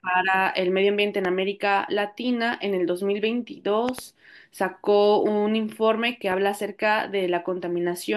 para el Medio Ambiente en América Latina en el 2022 sacó un informe que habla acerca de la contaminación